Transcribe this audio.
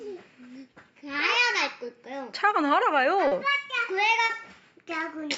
날아갈 걸까요? 차가 날아가요. 그래가